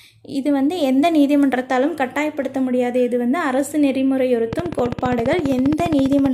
இது வந்து எந்த நீதிமன்றத்தாலும் கட்டாயப்படுத்த முடியாது இது வந்து அரசு நெறிமுறையுறுத்தும் கோட்பாடுகள் எந்த